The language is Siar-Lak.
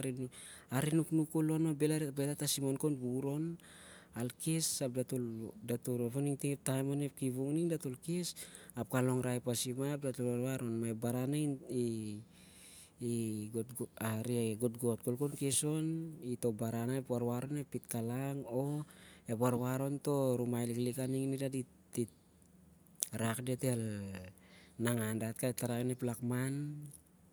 nuknuk khol on- na bhel atasimon. al khes onto kivung liklik larning sur al- tasim on-